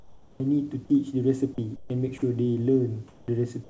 I need to teach the recipe and make sure they learn the recipes